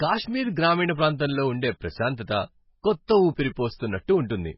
కాశ్మీర్ గ్రామీణ ప్రాంతంలో ఉండే ప్రశాంతత కొత్త ఊపిరి పోస్తున్నట్టు ఉంటుంది.